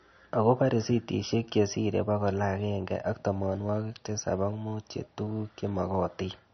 Akopo risitishek che sirei pokol ag'eng'e ak tamanwog'ik tisap ak mut che tuguk che magatin